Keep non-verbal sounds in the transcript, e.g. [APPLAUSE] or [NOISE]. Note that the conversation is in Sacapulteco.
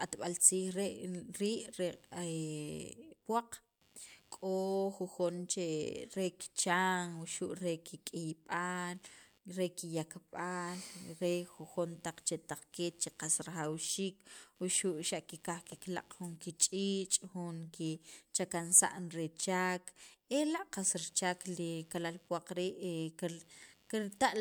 q'atb'al tziij re' rii' re puwaq k'o jujon che re kichan, wuxu' re kek'iyb'al re kiyakb'al re jujon chetaq keech che qas rajawxiik wuxu' xa' kikaj kiklaq' kich'iich', jun kichaknasa'n re chaak, ela' qas richaak li kalal puwaq rii' [HESITATION] kirta'